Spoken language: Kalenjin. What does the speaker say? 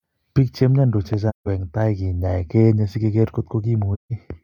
Biik che mnyandos chechang' eng' tai ke ny'aay ke eenye sikecher kot ko kimuchi.